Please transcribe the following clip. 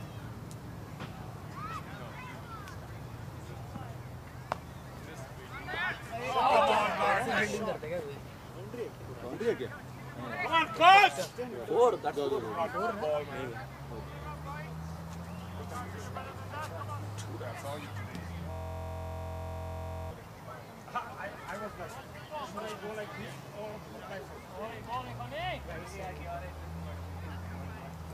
go to Okay,